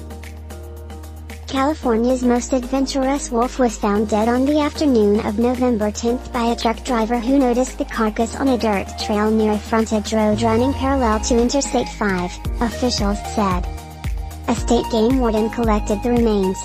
California's most adventurous wolf was found dead on the afternoon of November 10th by a truck driver who noticed the carcass on a dirt trail near a frontage road running parallel to Interstate 5, officials said. A state game warden collected the remains,